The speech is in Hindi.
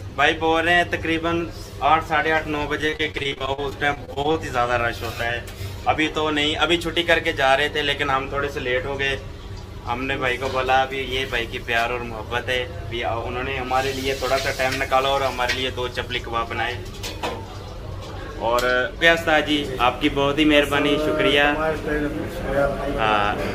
भाई बोल रहे हैं तकरीबन आठ साढ़े आठ नौ बजे के करीब आओ उस टाइम बहुत ही ज़्यादा रश होता है अभी तो नहीं अभी छुट्टी करके जा रहे थे लेकिन हम थोड़े से लेट हो गए हमने भाई को बोला अभी ये भाई की प्यार और मोहब्बत है अभी उन्होंने हमारे लिए थोड़ा सा टाइम निकाला और हमारे लिए दो चपली कबाब बनाए और प्यासा जी आपकी बहुत ही मेहरबानी शुक्रिया हाँ